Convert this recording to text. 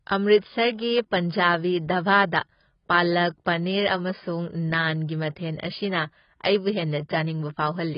ꯑꯝꯔꯤꯠꯁꯔꯒꯤ ꯄꯟꯖꯥꯕꯤ ꯙꯥꯕꯥꯗ ꯄꯂꯛ ꯄꯅꯤꯔ ꯑꯃꯁꯨꯡ ꯅꯥꯟꯒꯤ ꯃꯊꯦꯟ ꯑꯁꯤꯅ ꯑꯩꯕꯨ ꯍꯦꯟꯅ ꯆꯥꯅꯤꯡꯕ ꯐꯥꯎꯍꯜꯂꯤ꯫